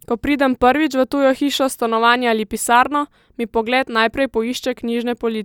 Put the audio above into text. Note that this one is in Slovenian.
"Ko pridem prvič v tujo hišo, stanovanje ali pisarno, mi pogled najprej poišče knjižne police.